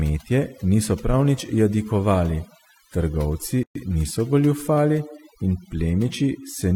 Kmetje niso prav nič jadikovali, trgovci niso goljufali in plemiči se